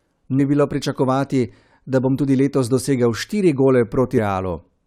bi bilo pričakovati, da bom tudi letos dosegel štiri gole proti Realu.